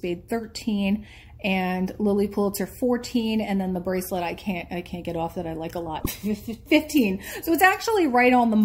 Spade 13, and Lilly Pulitzer 14, and then the bracelet I can't I can't get off that I like a lot 15. So it's actually right on the